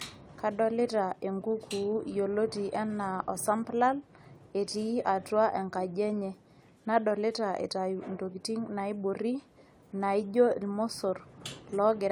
kadolita enkukuu yioloti enaa osambulal, etii atua enkaji enye. Nadolita itayu intokiting naiborri, naijo irmosor logira